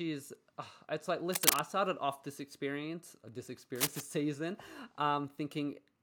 she's. Uh, it's like, listen, I started off this experience, this experience, this season, um, thinking